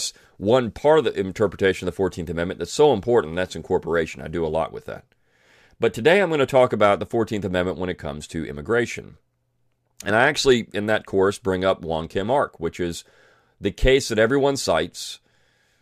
one part of the interpretation of the Fourteenth Amendment that's so important, that's incorporation. I do a lot with that, but today I'm going to talk about the Fourteenth Amendment when it comes to immigration, and I actually in that course bring up Wong Kim Ark, which is the case that everyone cites